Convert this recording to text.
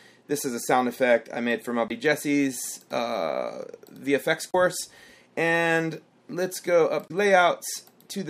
This is a sound effect I made for my buddy Jesse's uh, VFX course. And let's go up layouts, to the